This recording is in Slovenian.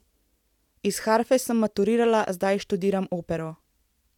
Iz harfe sem maturirala, zdaj študiram opero.